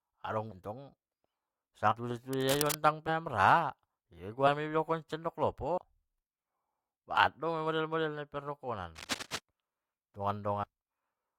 adong tong sanga tudia di undang marmayam ra in idokkon guarna condok lopo, bahat do model-model na naso tardokkonan dongan-dongan